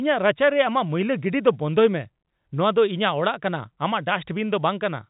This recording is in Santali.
ᱤᱧᱟᱹᱜ ᱨᱟᱪᱟ ᱨᱮ ᱟᱢᱟᱜ ᱢᱟᱹᱭᱞᱟᱹ ᱜᱤᱰᱤ ᱫᱚ ᱵᱚᱱᱫᱷᱚᱭ ᱢᱮ ᱾ ᱱᱚᱶᱟ ᱫᱚ ᱤᱧᱟᱹᱜ ᱚᱲᱟᱜ ᱠᱟᱱᱟ, ᱟᱢᱟᱜ ᱰᱟᱥᱴᱵᱤᱱ ᱫᱚ ᱵᱟᱝ ᱠᱟᱱᱟ !